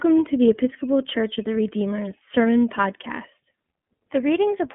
Welcome to the Episcopal Church of the Redeemer's Sermon Podcast. The readings